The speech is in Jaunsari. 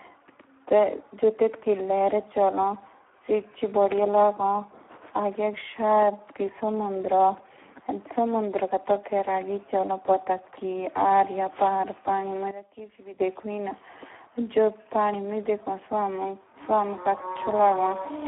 क्रले।